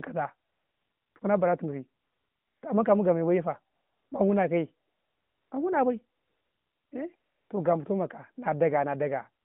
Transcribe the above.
kaza yee, sala bara tunsi, toh amman ka mu ka ga man yee fa, ma wuna ka yee, mawuna bay, eh toh ga matu nau maw ka, na da ga, na daga,